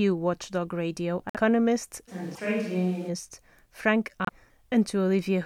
Watchdog Radio, I economist and trade unionist Frank and to Olivier